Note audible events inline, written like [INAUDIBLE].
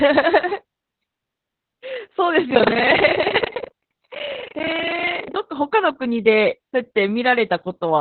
[LAUGHS] そうですよね。[LAUGHS] ええ、どっか他の国でそうやって見られたこと